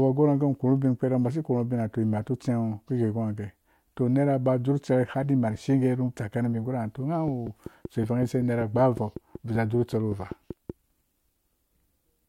ba gor ngho gee ngho korhu bin kpɛrɛ basi korhu ngho bina to imar nu tse ngho wu gwhongwhen ngha gee to nera ba dzur tser har nu mar shige tsakana bi gura ngha wu atsu nera vang kise nera gbavau visa dzur tser wuvaa